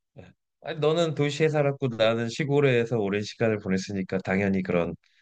아니, 너는 도시에 살았고 나는 시골에서 오랜 시간을 보냈으니까 당연히 그런